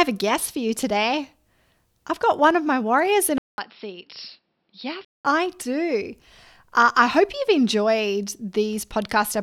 have a guest for you today. I've got one of my warriors in a hot seat. Yes, I do. Uh, I hope you've enjoyed these podcast